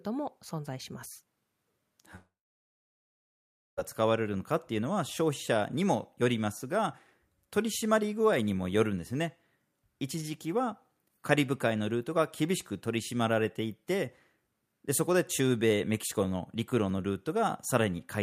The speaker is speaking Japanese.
トも存在します。はが使われるのかっていうのは消費者にもよりますが取り締まり具合にもよるんですね。一時期はカリブ海のルートが厳しく取り締まられていてでそこで中米メキシコの陸路のルートがさらに開